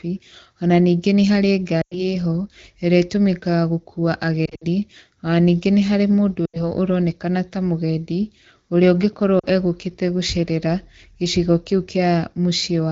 o na ningĩ nĩ harĩ ngari ĩho ĩrĩa ĩtũmĩkaga gũkua agendi, ona ningĩ nĩ harĩ mũndũ ũronekana ta mũgendi, ũrĩa ũngĩkorwo egũkĩte gũcerera, gĩcigo kĩu kĩa mũciĩ wa